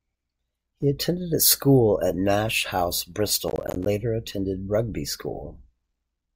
He attended school at Nash House, Bristol, and later attended Rugby School.